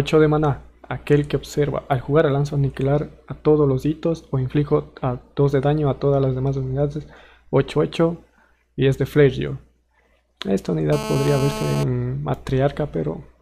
8 de maná. Aquel que observa al jugar a lanza aniquilar a todos los hitos o inflijo a 2 de daño a todas las demás unidades. 8-8 y es de Flegio. Esta unidad podría verse en Matriarca, pero